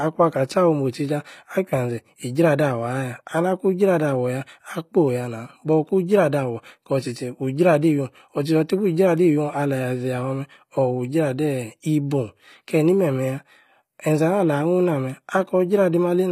akwuan-ka tcha-wi-mo-tchi-tah. akwian-ȝe ij́ra-dawor-ayah. and akun-jradawor̗-awor-tchī-tchī wˈe-jradi-you. awo-tchī-tchī-bu jradi-you alah Yah-ȝīa-fua-meh. or. we-j̄radī-īii-bun. keeh-nmeh-meh-yah?. Nȝe-anah-ala-hnun-na-meh. akor-jradim-aleina.